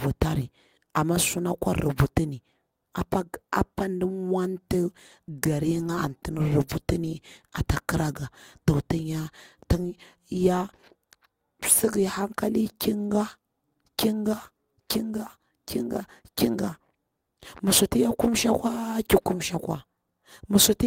rubutari amma suna kwa rubutini apa, apa nɗi mwanti garir nga anti nɗi rubuta anti di rubutuni ata kra nga tin ya tsiki hankali kinga kinga ki nga, kin nga mi suti ya kumshi akwa ki kumshi kwa mi suti